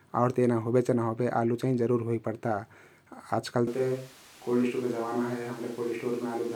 आउर तेना होबे चहे न होबे आलु चाहिं जरुर होइक पर्ता । आजकाल ते कोल्ड स्टोरके जमाना हे, हमरे कोल्ड स्टोरमे आलु